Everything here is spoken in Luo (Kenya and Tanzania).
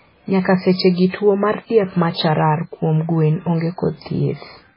Nyaka sechegi tuo mar diep macharar kuom gwen onge kod thieth